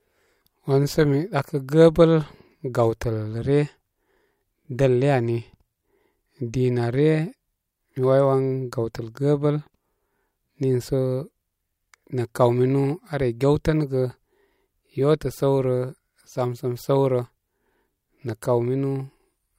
Wanu sə mi ɗakə gəbəl gawtəl lə ryə dəl iyə ani, dina rya mi wayawan gawəl gəbəl niisə nə kawminu aare getənəgə yotə sə wrə samsəm səwrə nə kawminu